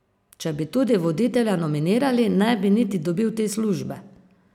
Če bi tudi voditelja nominirali, ne bi niti dobil te službe!